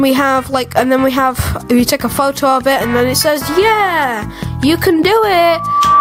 we have like, and then we have you take a photo of it, and then it says, "Yeah, you can do it."